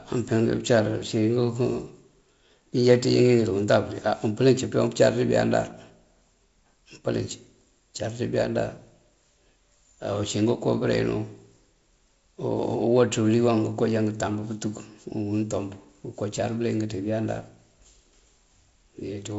peegun bëcar uncí ngënko ngíinjá ţinjëngik dí itamb, áa umpílinc peewun pëcar bëyandar, umpílinc acar dí bëyandar. Uncí ngënko bëreŋ unk, uwëţ, uliyoŋ ngaajo ngëntamb pëntuk; dí untoomp ngooko car bëliyëng ţí bëëyandaar ţí